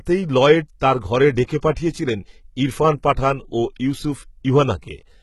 রাতেই লয়েড, তাঁর ঘরে ডেকে পাঠিয়েছিলেন, ইরফান পাঠান, ও, ইউসুফ, ইউহানাকে